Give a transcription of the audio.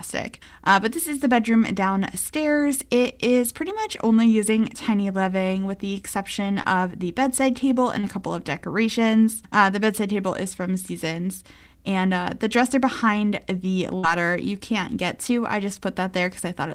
Uh, but this is the bedroom downstairs. It is pretty much only using tiny living with the exception of the bedside table and a couple of decorations. Uh, the bedside table is from Seasons. And uh, the dresser behind the ladder you can't get to. I just put that there because I thought it